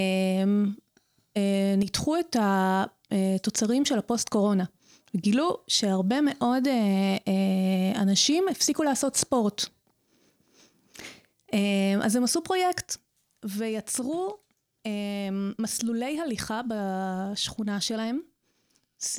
שניתחו אה, את התוצרים של הפוסט קורונה. גילו שהרבה מאוד אנשים הפסיקו לעשות ספורט. אז הם עשו פרויקט ויצרו מסלולי הליכה בשכונה שלהם,